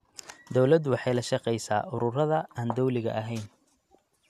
Dawladdu waxay la shaqaysaa ururada aan dawliga ahayn.